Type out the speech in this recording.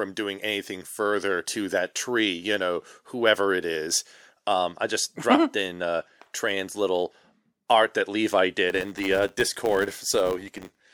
from doing anything further to that tree, you know, whoever it is. Um, I just dropped in uh, Tran's little art that Levi did in the uh, Discord, so you can